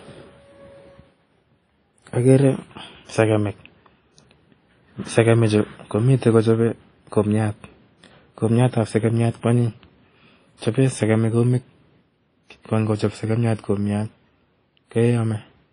Agere sekemik. Sekemik chu, komitei kochope kumiat. Kumiatab sekemiat ko anyiny. Chobee sekemik kumik. Ko ngochop sekemiat kumiat, keame